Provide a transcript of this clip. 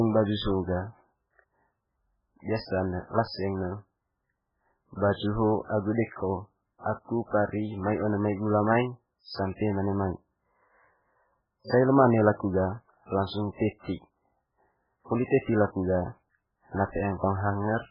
baju so'o ga biasa'n ne laseng ne baju ho agu deko aku pari mai one mai gula mai sampe mane mai. Cai le mane laku ga langsung teti. Poli teti laku ga na peang taung hanger,